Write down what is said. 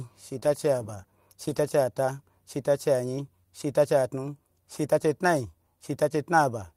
shita chei be, shita chei ata, shita chei ayin, shita chei atu, shita chei ayin, shita chei tnayin, shita chei tnaba,